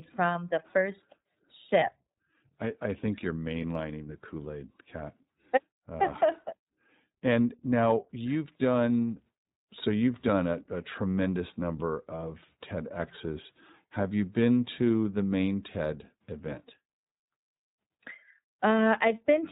from the first sip I, I think you're mainlining the Kool Aid Kat. Uh, and now you've done so you've done a, a, tremendous number of TEDx's. Have you been to the main TED event? Uh, I've been